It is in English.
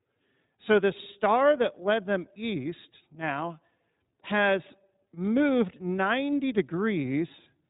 So the star that led them east now has moved 90 degrees